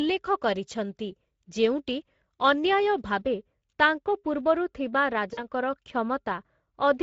ଉଲ୍ଲେଖ କରିଛନ୍ତି, ଯେଉଁଟି ଅନ୍ୟାୟଭାବେ ତାଙ୍କ ପୂର୍ବରୁ ଥିବା ରାଜାଙ୍କର କ୍ଷମତା